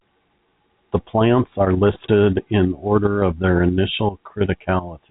The plants are listed in order of their initial criticality.